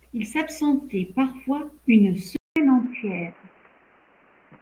Il s’absentait parfois une semaine entière.